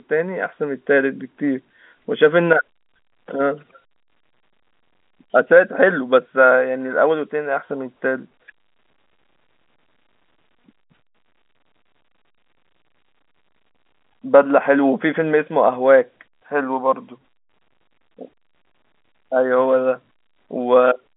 والثاني احسن من الثالث بكتير وشاف ان آه، الثالث حلو بس آه، يعني الاول والثاني احسن من الثالث بدله حلو وفي فيلم اسمه اهواك حلو برضو ايوه هو ده و...